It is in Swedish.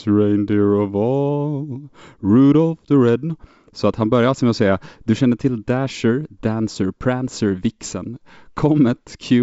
reindeer of all? Rudolph the Red. Så att han börjar alltså med att säga Du känner till Dasher, Dancer, Prancer, Vixen, Comet,